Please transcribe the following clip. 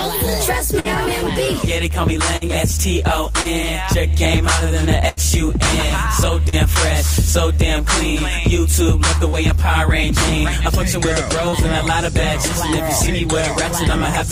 crazy. Trust me, I'm MB. Yeah, they call me Lang S T O game hotter than the S-U-N So damn fresh, so damn clean YouTube love the way I'm Power Ranging I'm punching with the bros and a lot of bad And if you see me with a ratchet, I'ma have